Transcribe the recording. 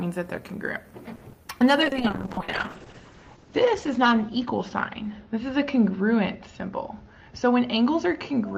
means that they're congruent. Another thing I want to point out this is not an equal sign. This is a congruent symbol. So when angles are congruent,